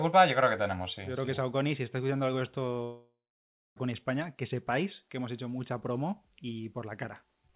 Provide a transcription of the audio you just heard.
culpa yo creo que tenemos, sí. Yo creo que Saucony, si está escuchando algo esto Saucony España, que sepáis que hemos hecho mucha promo y por la cara.